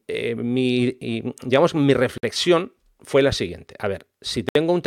em, mi, digamos, mi reflexión fue la siguiente. A ver, si tengo un